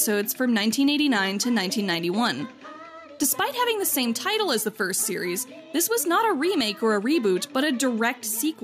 episodes from 1989 to 1991. Despite having the same title as the first series, this was not a remake or a reboot, but a direct sequel.